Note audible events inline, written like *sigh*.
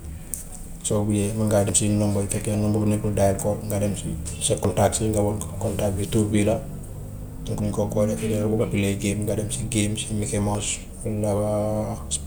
soo buggee mun ngaa dem si number su fekkee number bu nekkul dial call nga dem si sa contacts yi nga wan ko contacts bi tur bii la *noise* dinga mun a call, su fekkee danga bugg a play game, mun ngaa dem si game si mickey mange, walla waa *hesitation*